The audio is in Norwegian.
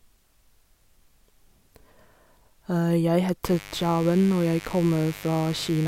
Jeg heter Jiawen, og jeg kommer fra Kina.